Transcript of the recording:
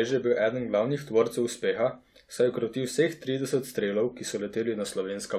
je bil eden glavnih tvorcev uspeha, saj je ukrotil vseh trideset strelov, ki so leteli na slovenska